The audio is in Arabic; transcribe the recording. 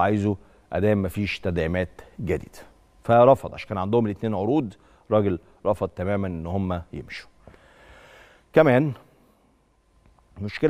عايزه ادام مفيش تدعيمات جديده فرفض عشان كان عندهم الاثنين عروض راجل رفض تماما ان هم يمشوا كمان المشكله